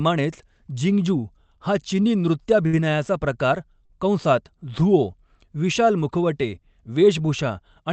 Jingzhou हा चिनी नृत्याभिनयाचा प्रकार कंसात झुओ विशाल मुखवटे, वेशभूषा